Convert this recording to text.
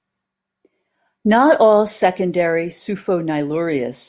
Not all secondary sufonylureas